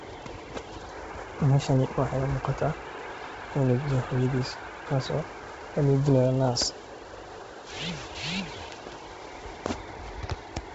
Meshani waxay umugata cunug iyo hoyadis kaas oo lanujinayo naas.